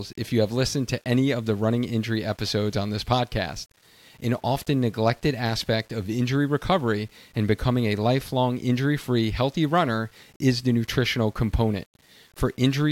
if you have listened to any of the running injury episodes on this podcast. An often neglected aspect of injury recovery and becoming a lifelong injury free, healthy runner is the nutritional component. For injuries